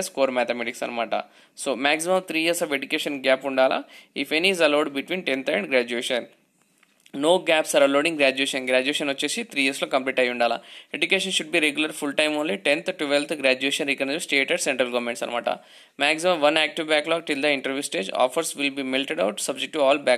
core mathematics అనమాట so maximum three years of education gap ఉండాలా if any is allowed between tenth and graduation no gaps are allowing graduation graduation వచ్చేసి three ఇయర్స్లో complete అయి ఉండాలి education should be regular full time only tenth twelfth graduation recognize state and central governments అనమాట maximum one active backlog till the interview stage offers will be melted out subject to all